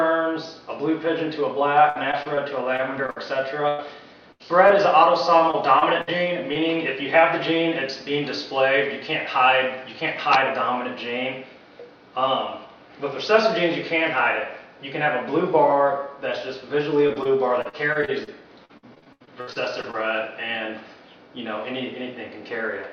turns a blue pigeon to a black, an ash red to a lavender, etc. Spread is an autosomal dominant gene, meaning if you have the gene, it's being displayed. You can't hide, you can't hide a dominant gene. Um, with recessive genes, you can hide it. You can have a blue bar that's just visually a blue bar that carries Recessive red and you know any anything can carry it